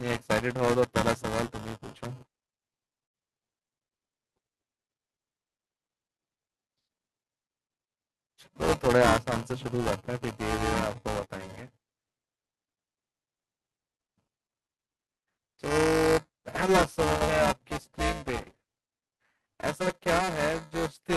excited हो तो पहला सवाल तुम ही पूछो चलो थोड़े आसान से शुरू करते हैं फिर धीरे धीरे आपको बताएंगे तो पहला सवाल है आपकी स्क्रीन पे ऐसा क्या है जो स्थिर